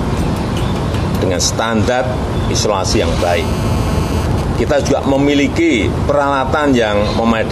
dengan standar isolasi yang baik. Kita juga memiliki peralatan yang memadai